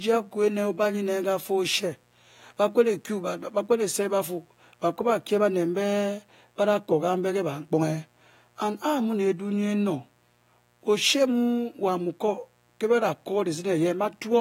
mu ba-ku ba-set ba-fu, ba-ku ba-ba ekoo banet ke bamkponge, a ame ne eduu nyi enong oshe eyen nke badatwom ba-fu, wa aba ba-ko dyizin eyen